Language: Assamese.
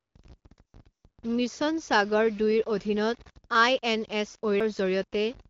মিশ্যন সাগৰ দুইৰ অধীনত আইএনএছ ঐৰাৱতৰ জৰিয়তে